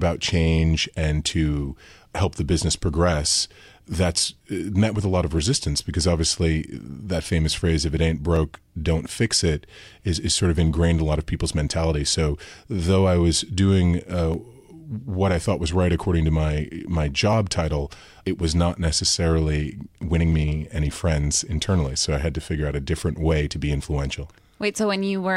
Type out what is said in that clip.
about change and to help the business progress, that's uh, met with a lot of resistance because obviously that famous phrase, if it ain't broke, don't fix it, is, is sort of ingrained in a lot of people's mentality. So, though I was doing uh, what I thought was right according to my my job title, it was not necessarily winning me any friends internally. So I had to figure out a different way to be influential. Wait, so when you were